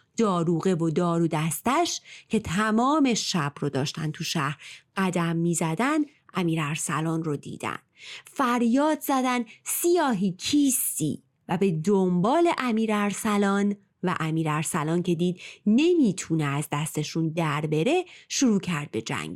داروغه و دارو دستش که تمام شب رو داشتن تو شهر قدم میزدن امیر ارسلان رو دیدن فریاد زدن سیاهی کیستی و به دنبال امیر ارسلان و امیر ارسلان که دید نمیتونه از دستشون در بره شروع کرد به جنگیدن